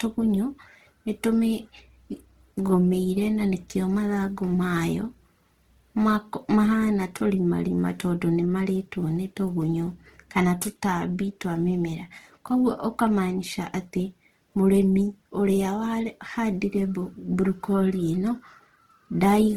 tũgunyũ, nĩtũmĩgũmĩire na nĩkio mathangũ mayo, mako mahana tũrimarima tondũ nĩmarĩtwo nĩ tũgunyũ kana tũtambi twa mĩmera, koguo ũka manisha atĩ mũrĩmi ũrĩa wahandĩre mburokori ĩno, ndaigana